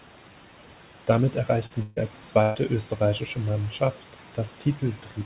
Damit erreichten sie als zweite österreichische Mannschaft das "Titel-Tripel".